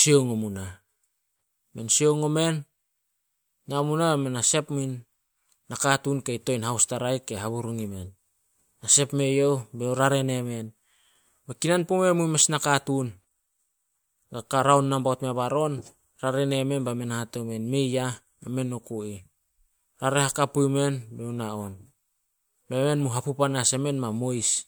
sioung o mu nah. Men sioung o men, nao mu nah be men sep muin nakatuun kei to in haustarai kei buruna imen. Na sep mue youh, be youh rare nemen, "Mei kinan pume mu mes nakatuun ka raon nambaut mea baron." Bai men hate men, "Mei ah emen oku ih." Rare hakap pui men be youh na on. Be men mu hapu panas emen ma mois